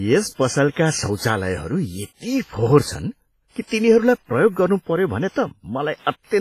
यस पसलका शौचालयहरू यति फोहोर छन् कि तिनीहरूलाई प्रयोग गर्नुपऱ्यो भने त मलाई अत्यन्तै